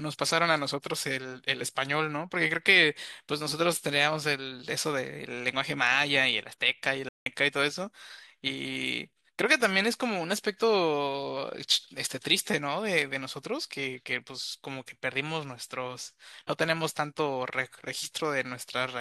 nos pasaron a nosotros el, el español, ¿no? Porque creo que pues nosotros teníamos el, eso del lenguaje maya y el azteca y el almeca y todo eso. Y creo que también es como un aspecto ch- este triste, ¿no? De, de nosotros, que, que pues como que perdimos nuestros, no tenemos tanto re- registro de nuestras